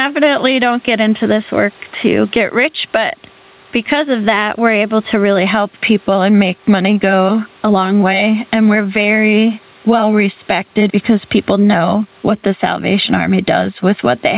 definitely don't get into this work to get rich, but because of that, we're able to really help people and make money go a long way. And we're very well respected because people know what the Salvation Army does with what they